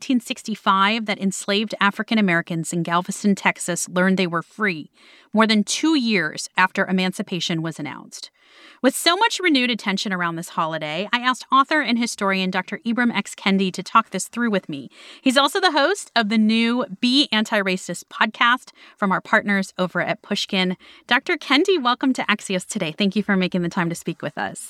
1865 that enslaved African Americans in Galveston, Texas learned they were free, more than two years after emancipation was announced. With so much renewed attention around this holiday, I asked author and historian Dr. Ibram X. Kendi to talk this through with me. He's also the host of the new Be Anti Racist podcast from our partners over at Pushkin. Dr. Kendi, welcome to Axios today. Thank you for making the time to speak with us.